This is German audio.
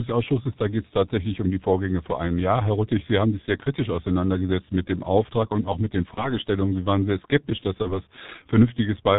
Untersuchungsausschusses. Da geht es tatsächlich um die Vorgänge vor einem Jahr. Herr Ruttig, Sie haben sich sehr kritisch auseinandergesetzt mit dem Auftrag und auch mit den Fragestellungen. Sie waren sehr skeptisch, dass da was Vernünftiges bei